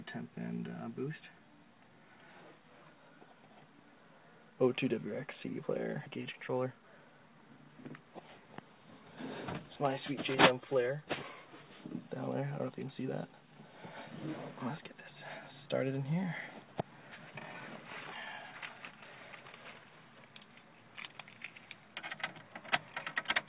temp, and uh, boost. O2WX CD player, gauge controller. It's my sweet JM flare down there. I don't know if you can see that. Let's get this started in here.